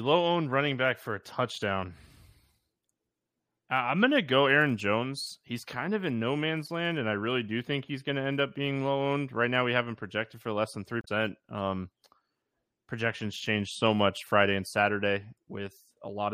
Low owned running back for a touchdown. Uh, I'm going to go Aaron Jones. He's kind of in no man's land, and I really do think he's going to end up being low owned. Right now, we have him projected for less than 3%. Um, projections change so much Friday and Saturday with a lot